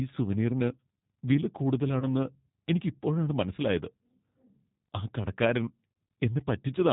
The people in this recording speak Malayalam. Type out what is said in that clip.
സുവനീറിന് വില കൂടുതലാണെന്ന് എനിക്ക് ഇപ്പോഴാണ് മനസ്സിലായത്, ആ കടക്കാരൻ എന്നെ പറ്റിച്ചതാണ്.